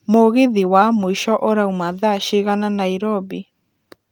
mũgithi wa mũico ũrauma thaa cigana nairobi